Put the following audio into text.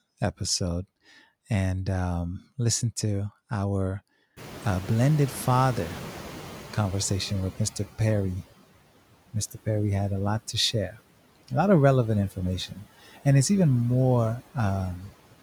episode and um, listen to our uh, blended father conversation with Mr. Perry. Mr. Perry had a lot to share a lot of relevant information. And it's even more, um,